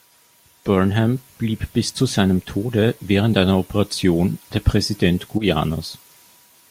Burnham blieb bis zu seinem Tode während einer Operation der Präsident Guyanas.